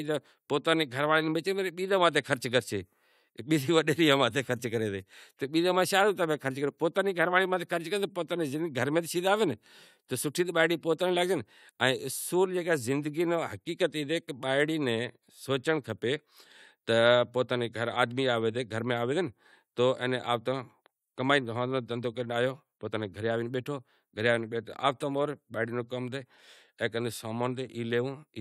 پوتانی گھرواڑی ناں چھڈے وڑے بیزاں ماتھے خرچ کرشیں بیزاں نی لگایاں متھے خرچ کرشیں، تو بیزاں متھے چیاں روں خرچ کرو پوتانی گھر واڑی ماتھے خرچ کرو تو کو سیز گھر میں آوے ناں تو سوٹھی تو بائڑی پوتانی لگشے ان اصول زندگی نو ای تھے زائے کہ بائڑی ناں سوچنڑ کھپے کہ گھرے آوے تو سوٹھی لگے ائیں بائڑی نو فرض شے کہ کہ آڈمی گھرے آوے تو اوئے